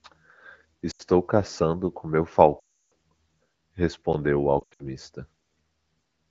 "Estou caçando com meu falcão?" respondeu o alquimista.